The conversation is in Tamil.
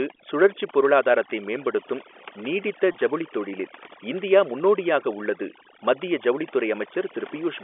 சுழற்சிப் பொருளாதாரத்தை மேம்படுத்தும் நீடித்த ஜவுளித் தொழிலில் இந்தியா முன்னோடியாக உள்ளது மத்திய ஜவுளித்துறை அமைச்சர் திரு பியூஷ்